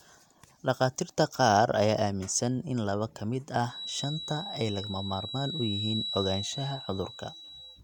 Dhakhaatiirta qaar ayaa aaminsan in laba ka mid ah shanta ay lagama maarmaan u yihiin ogaanshaha cudurka.